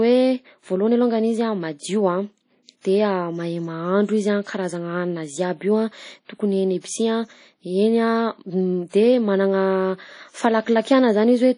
hoe voalohany alongany izy a madio a, de mahay mahandro izy a, karazagna hanina jiaby io a tokony hainy aby si a igny a, de magnana fahalakilakiana zany izy hoe